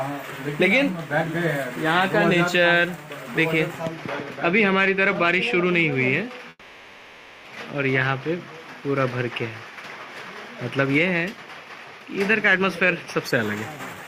हाँ, लेकिन यहाँ का नेचर देखिए अभी हमारी तरफ बारिश शुरू नहीं हुई है और यहाँ पे पूरा भर के है मतलब ये है इधर का एटमोसफेयर सबसे अलग है